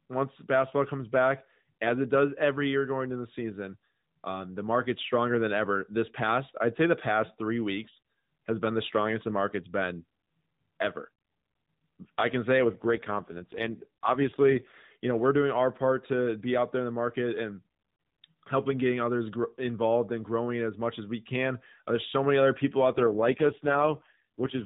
Once basketball comes back, as it does every year going into the season, um, the market's stronger than ever. This past, I'd say the past three weeks has been the strongest the market's been ever. I can say it with great confidence. And obviously, you know, we're doing our part to be out there in the market and helping getting others gr- involved and growing as much as we can. Uh, there's so many other people out there like us now, which is